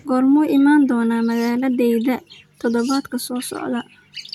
Goormuu iman doonaa magaaladayda toddobaadka soo socda?